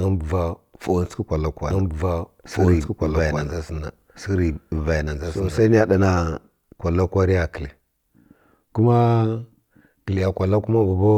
va mfwonwtsughǝ kwa lokuwana sǝghǝrǝ nvaya na ndzazǝ nna so sai niya ɗana kwa lokuwa riya kǝlli kuma kǝyllǝya kwa lokuwan kuma